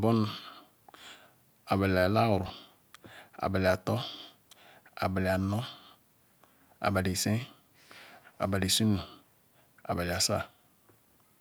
nbom, Abali-alawara, Abali-Alo, Abali-Ano, Abali-ke, Abali-Isuru, Abali- Asa